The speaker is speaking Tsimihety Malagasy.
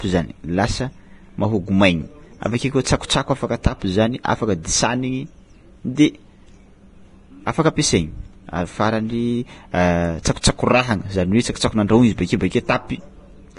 zany lasa mahôgo maigna avy akeo koa tsakotsako afaka atapy zany afaka disanigny de afaka ampiasaigny ary farany tsakotsakorahany zany hoe tsakotsako nandrahoy izy bakeo bakeo atapy